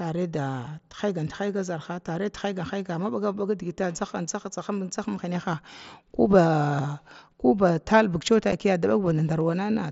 tare da higant haiga zorha tare di higant higa digita dzahavant dzahga mahnaha ko ba koba talbig cewa kiyada bagav dadara wanana